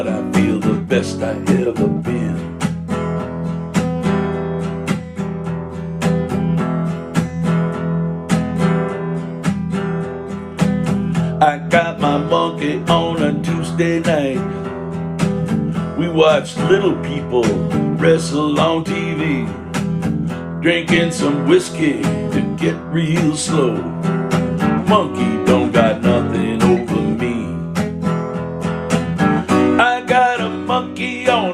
I feel the best I ever been. I got my monkey on a Tuesday night we watched little people wrestle on TV, drinking some whiskey to get real slow. Monkey don't got nothing over me. I got a monkey on